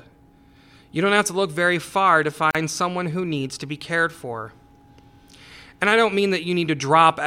You don't have to look very far to find someone who needs to be cared for. And I don't mean that you need to drop